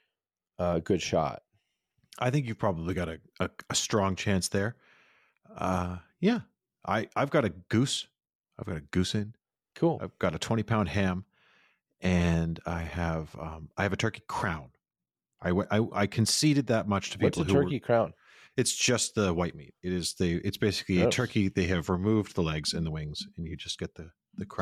uh, good shot. I think you've probably got a, a, a strong chance there. Uh, yeah. I, I've got a goose. I've got a goose in. Cool. I've got a 20 pound ham and I have um, I have a turkey crown, I, I, I conceded that much to people. What's a turkey were, crown? It's just the white meat. It is the. It's basically Gross. a oh. turkey. They have removed the legs and the wings, and you just get the the crown.